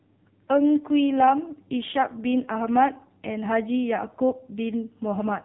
Ng Quee Lam Ishak Bin Ahmad and Haji Ya'acob Bin Mohamed